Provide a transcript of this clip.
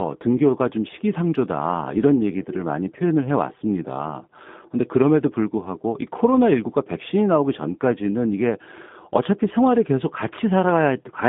등교가 좀 시기상조다 이런 얘기들을 많이 표현을 해 왔습니다. 그런데 그럼에도 불구하고 이 코로나 19가 백신이 나오기 전까지는 이게 어차피 생활이 계속 같이 살아가야 가야